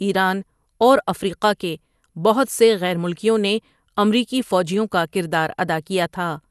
ایران اور افریقہ کے بہت سے غیر ملکیوں نے امریکی فوجیوں کا کردار ادا کیا تھا،